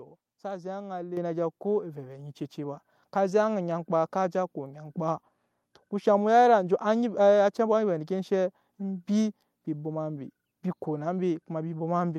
xsa zek aŋa ele na vii ko evɛvɛ anyi cece ba ka zek aŋa onyankpa ka je ko onyankpa acɛ mbɔ nyi vɛ endeke enshɛ embi mbi bwoma mbe mbi kona mbe kuma mbi bwoma mbe